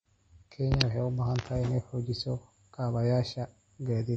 Kenya waxay u baahan tahay inay xoojiso kaabayaasha gaadiidka